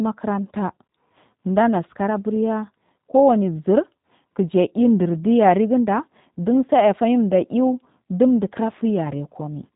makaranta cla tsikumi zirgi ja huu makaranta cla tsikarburya ko wani zir kiga i churdiyereginds ɗutsaiy fai ɗa eaw kirafi yarekwa emai